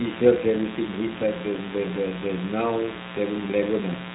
he sells everything he's like the the the the now seven eleven ah